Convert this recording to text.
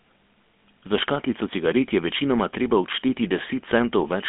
Za škatlico cigaret je večinoma treba odšteti deset centov več